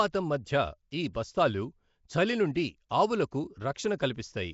మధ్య ఈ బస్తాలు చలి నుండి ఆవులకు రక్షణ కల్పిస్తాయి.